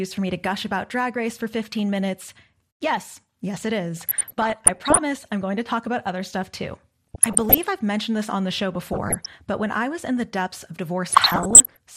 for me to gush about Drag Race for 15 minutes, yes, yes, it is. But I promise I'm going to talk about other stuff too. I believe I've mentioned this on the show before, but when I was in the depths of divorce hell,